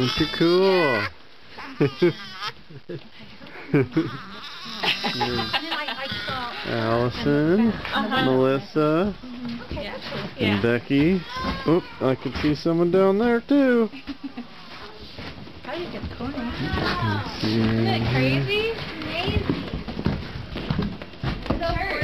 you? Aren't you cool? Allison, uh -huh. Melissa, okay. yeah. and Becky. Oop, I can see someone down there too. How do you get the corny? Isn't that crazy? Amazing.